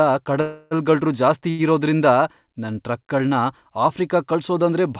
ಕಡಲ್ಗಳ್ರು ಜಾಸ್ತಿ ಇರೋದ್ರಿಂದ ನನ್ ಟ್ರಕ್ಗಳ್ನ ಆಫ್ರಿಕಾಗ್ ಕಳ್ಸೋದಂದ್ರೆ